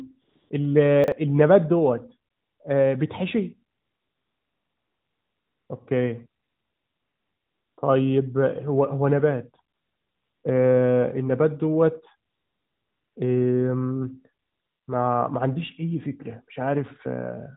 ال- النبات دوت آه، بيتحشي اوكي طيب هو هو نبات آه النبات دوت آم، ما ما عنديش اي فكره مش عارف آه،